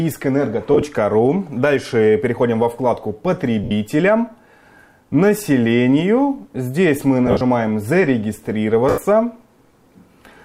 www.biskenergo.ru. Дальше переходим во вкладку «Потребителям», «Населению». Здесь мы нажимаем «Зарегистрироваться».